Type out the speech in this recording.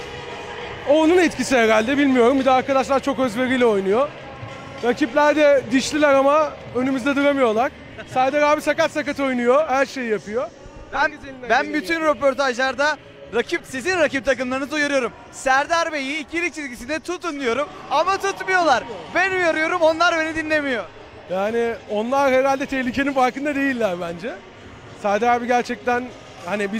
O onun etkisi herhalde bilmiyorum. Bir de arkadaşlar çok özveriyle oynuyor. Rakipler de dişliler ama önümüzde duramıyorlar. Serdar abi sakat sakat oynuyor. Her şeyi yapıyor. Ben, ben bütün röportajlarda rakip sizin rakip takımlarınızı uyarıyorum. Serdar Bey'i ikilik çizgisinde tutun diyorum ama tutmuyorlar. Ben uyarıyorum onlar beni dinlemiyor. Yani onlar herhalde tehlikenin farkında değiller bence. Serdar abi gerçekten hani